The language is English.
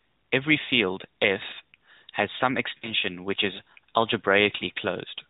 Every field "F" has some extension which is algebraically closed.